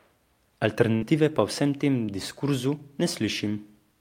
Alternative pa v vsem tem diskurzu ne slišim.